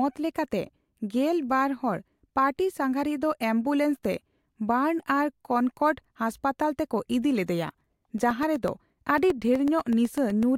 ᱢᱚᱛ ᱞᱮᱠᱟᱛᱮ ᱜᱮᱞ ᱵᱟᱨ ᱦᱚᱲ ᱯᱟᱨᱴᱤᱼᱥᱟᱸᱜᱷᱟᱨᱤᱭᱟ ᱫᱚ ᱮᱢᱵᱩᱞᱮᱱᱥᱛᱮ ᱚᱵᱟᱨᱱ ᱟᱨ ᱠᱚᱱᱠᱚᱨᱰ ᱦᱟᱥᱯᱟᱛᱟᱞ ᱛᱮᱠᱚ ᱤᱫᱤ ᱞᱮᱫᱮᱭᱟ ᱾ ᱡᱟᱦᱟᱸ ᱨᱮᱫᱚ ᱟᱹᱰᱤ ᱰᱷᱮᱨᱧᱚᱜ ᱱᱤᱥᱟᱹ ᱧᱩ